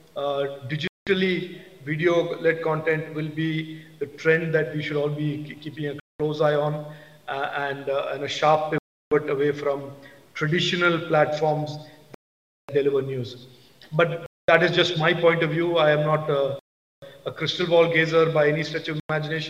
uh, digitally video led content will be the trend that we should all be keeping a close eye on uh, and, uh, and a sharp pivot away from traditional platforms that deliver news but that is just my point of view. I am not a, a crystal ball gazer by any stretch of imagination.